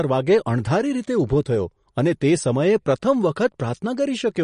વાગ્યે અણધારી રીતે ઊભો થયો અને તે સમયે પ્રથમ વખત પ્રાર્થના કરી શક્યો